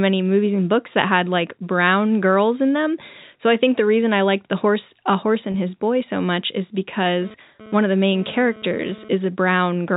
many movies and books that had like brown girls in them. So I think the reason I liked the horse a horse and his boy so much is because one of the main characters is a brown